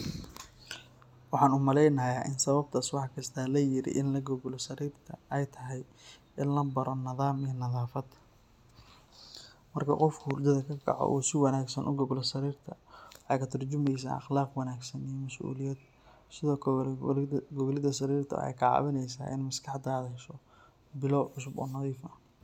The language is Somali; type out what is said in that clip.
Waxaan umaleynaya in sababta subax walbo loo goglo sariirta waxeey katurjumayaa bilaaw cusub oo nadiif